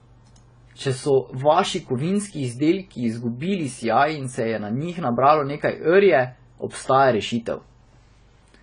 Če so vaši kovinski izdelki izgubili sijaj in se je na njih nabralo nekaj rje, obstaja rešitev.